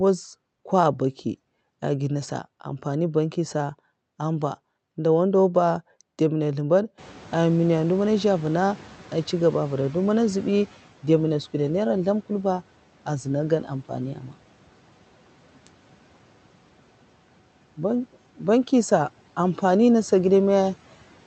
ngwaz ngaya a' gèd nasa amfani banki'n sa kam amba kumba'ndowa ndaw ba dè nwunnè zlèmbad a'n nwunnè ndo man a' zhè mvuna a'nchèu gaba m'vuna ndo man a zhè bi dwo'mwunnè skwi na naira zlèm n nkul ɓa an zina gan amfani ma banki nn sa amfani nnsa a gèda ma